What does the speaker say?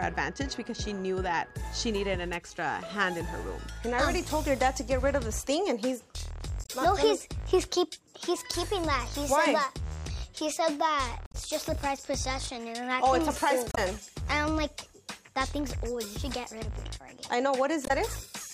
advantage because she knew that she needed an extra hand in her room. And I already um, told your dad to get rid of this thing and he's No, he's he's keep he's keeping that. He Why? said that he said that it's just a prized possession and that Oh, it's a prized possession. And I'm like, that thing's old. You should get rid of it, I know. What is that is?